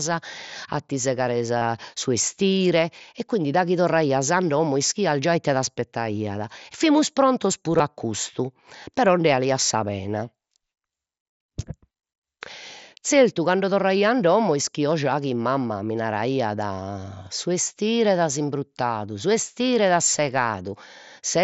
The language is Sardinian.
a ti segare sa su 'estire e quindi daghi torraias a domo ischias già ite t'aspettaiat, fimus prontos puru a custu però nde 'aliat sa pena, zertu cando torraio a domo ischio già chi mamma mi naraiat: su 'estire t'as imbruttadu, su 'estire t'as segadu, ses